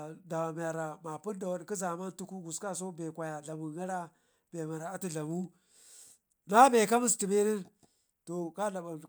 dawa miwara mapindawad zamantu kusku kasu tu ku kwaya dlamin gara be miwara atu dlamuna be ka musti benin to kwa dlaba